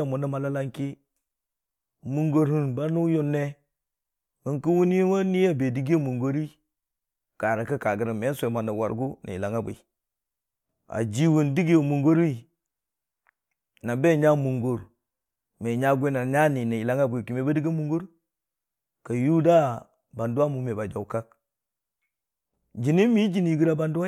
mʊn nən malalang ki bərki mʊggorhən banʊ yʊnie, bərki wʊni ni a be dəg mʊggor hən, ka rə kə ka gərəng, me sʊwe mo nəb wʊrig nən yɨlang a bwi. A jiwʊn dəggi amʊgori me nya gʊ nən yɨlangbwi me ba dəgga mʊggor ka y da bandʊwa mo meba jaʊ kak jɨnii, mii jɨnii gəra bandʊwai